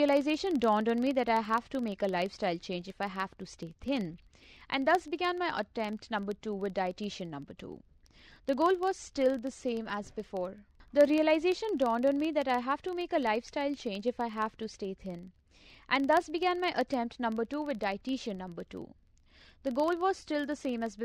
realization dawned on me that I have to make a lifestyle change if I have to stay thin. And thus began my attempt number two with dietitian number two. The goal was still the same as before the realization dawned on me that I have to make a lifestyle change if I have to stay thin. And thus began my attempt number 2 with dietitian number 2. The goal was still the same as